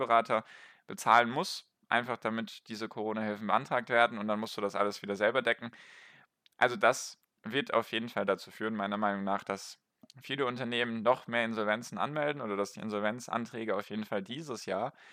Steuerberater bezahlen musst, einfach damit diese Corona-Hilfen beantragt werden und dann musst du das alles wieder selber decken. Also das wird auf jeden Fall dazu führen, meiner Meinung nach, dass viele Unternehmen noch mehr Insolvenzen anmelden oder dass die Insolvenzanträge auf jeden Fall dieses Jahr